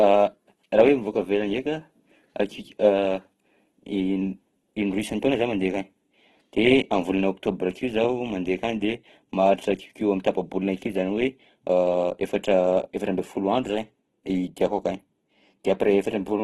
Raha hoe mivoaka avelany ndraika akek- in- indroy isan-taona za mandeha akany de am'volana oktobra akeo zaho mandeha akany de maharitra akeokeo am'tapa-bolana akeo zany hoe efatra efatra amby folo andro zay i diako akagny de après efatra amby folo